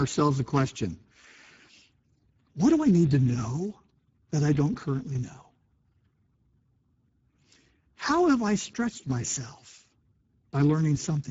ourselves the question what do I need to know that I don't currently know? How have I stretched myself by learning something